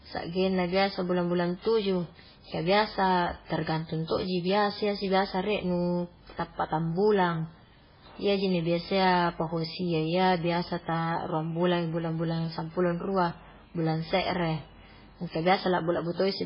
sa'genna biasa bulang-bulang tujuh, ka biasa tergantung to ji biasa iya sih, biasa rie nu tappatang bulang, iya ji inni biasaya pahosia iya, biasa ta ruang bulang i bulang-bulang sampulo rua, bulan se're, mingka biasa labbu-labbu to isse